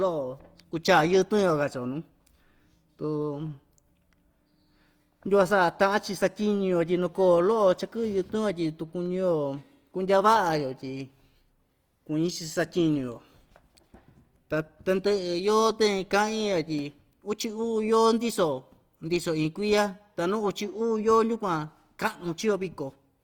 loꞌo kuchaa yɨtɨn‑yo kachi‑yo nuu, tu yuan saꞌa taꞌan‑chi satyiñu‑yo nuu koo loꞌo cha kɨꞌɨ yɨtɨ‑yo tyi tu kuñiyo kundyaa vaꞌa‑yo tyi kuñi‑chi satyiñu‑yo ta tandyɨꞌɨ yoo tañi ikaꞌin‑ya tyi uchi uu yoo ndiso ndiso iin kuiya ta nuu uchi uu yoo yukuan kaꞌanu chio viko.